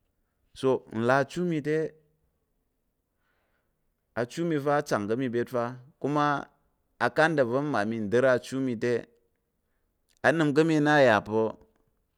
So n là achu mi te, achu fa achang ká̱ byet fa kuma akatda va̱ mmami ka̱ n ɗər achu mi te a nəm ká̱ mi na a yà pa̱